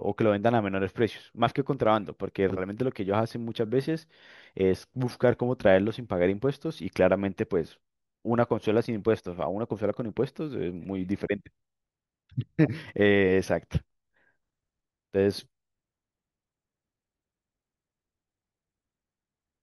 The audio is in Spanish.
o que lo vendan a menores precios, más que contrabando, porque realmente lo que ellos hacen muchas veces es buscar cómo traerlos sin pagar impuestos y claramente pues una consola sin impuestos a una consola con impuestos es muy diferente. Eh, exacto. Entonces,